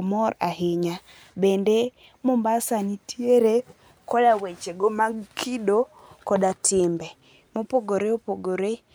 omor ahinya. Bende Mombasa nitiere koda weche go mag kido koda timbe mopogore opogore